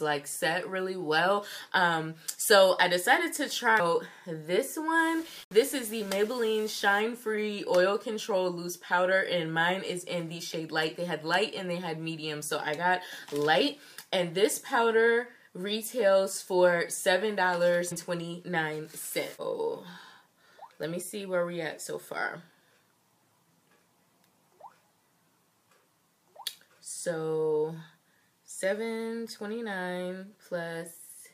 like set really well. Um, so I decided to try out this one. This is the Maybelline Shine Free Oil Control Loose Powder and mine is in the shade light. They had light and they had medium, so I got light. And this powder retails for $7.29. Oh. Let me see where we at so far. So 729 plus